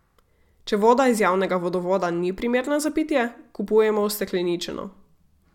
Če voda iz javnega vodovoda ni primerna za pitje, kupujemo ustekleničeno.